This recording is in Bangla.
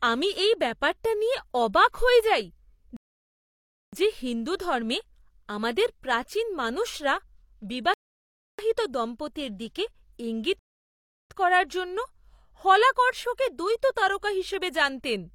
আমি এই ব্যপারটা নিয়ে অবাক হয়ে যাই যে হিন্দু ধর্মে আমাদের প্রাচীন মানুষরা বিবাহিত দম্পতির দিকে ইঙ্গিত করার জন্য হলাকর্ষকে দ্বৈত তারকা হিসেবে জানতেন।